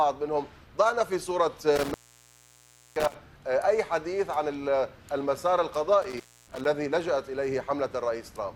منهم ضعنا في صوره ما اي حديث عن المسار القضائي الذي لجأت اليه حمله الرئيس ترامب